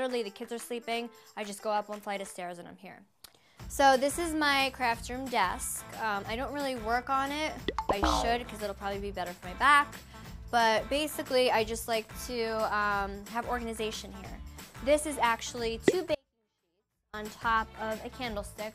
literally the kids are sleeping. I just go up one flight of stairs and I'm here. So this is my craft room desk. Um, I don't really work on it. I should because it'll probably be better for my back. But basically I just like to um, have organization here. This is actually two baking on top of a candlestick